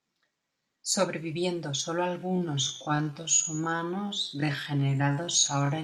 Sobreviviendo sólo algunos cuantos humanos degenerados ahora